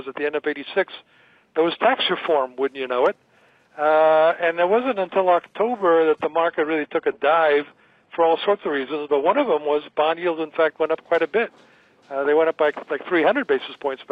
at the end of 86, there was tax reform, wouldn't you know it? Uh, and it wasn't until October that the market really took a dive for all sorts of reasons. But one of them was bond yields, in fact, went up quite a bit. Uh, they went up by like 300 basis points